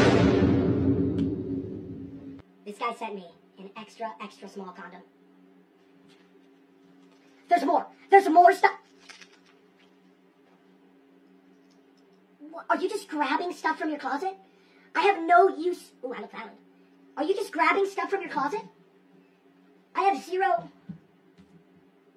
This guy sent me an extra, extra small condom. There's more. There's more stuff. Are you just grabbing stuff from your closet? I have no use. Ooh, I look valid. Are you just grabbing stuff from your closet? I have zero.